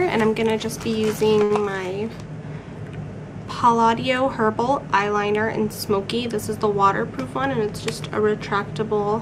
and I'm going to just be using my Palladio Herbal Eyeliner in Smoky. This is the waterproof one and it's just a retractable